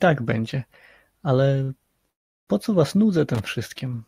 tak będzie, ale po co was nudzę tem wszystkiem?"